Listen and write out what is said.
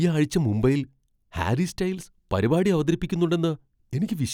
ആഴ്ച മുംബൈയിൽ Harry Styles പരിപാടി അവതരിപ്പിക്കുന്നുണ്ടെന്ന് എനിക്ക്